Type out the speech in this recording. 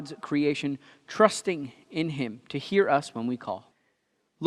creation, trusting in Him to hear us when we call.